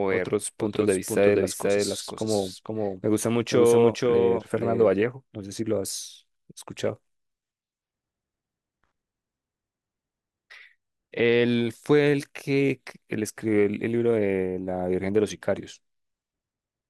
ver otros puntos de vista de las cosas. Como me gusta mucho leer Fernando Vallejo, no sé si lo has escuchado. Él fue el que que- él escribió el, el libro de La Virgen de los Sicarios.